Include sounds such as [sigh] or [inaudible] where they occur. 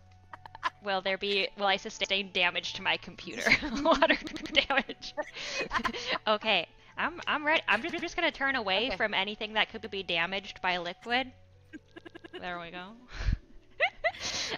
will there be? Will I sustain damage to my computer? [laughs] [laughs] Water damage. okay, I'm I'm ready. I'm just gonna turn away okay. from anything that could be damaged by liquid. There we go. [laughs]